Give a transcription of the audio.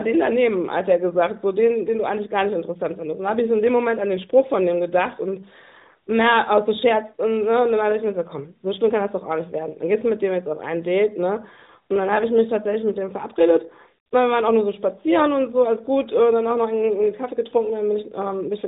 den daneben, hat er gesagt, so den, den du eigentlich gar nicht interessant findest. Und dann habe ich so in dem Moment an den Spruch von dem gedacht und na, aus so Scherz. Und, ne, und dann dachte ich mir so, komm, so schlimm kann das doch auch nicht werden. Dann gehst du mit dem jetzt auf ein Date, ne? Und dann habe ich mich tatsächlich mit dem verabredet. Und wir waren auch nur so spazieren und so, alles gut. äh, Dann auch noch einen, einen Kaffee getrunken, dann bin ich, ähm, bin ich